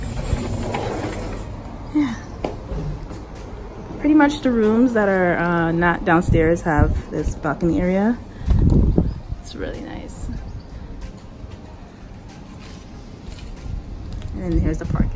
yeah pretty much the rooms that are uh, not downstairs have this balcony area it's really nice and then here's the parking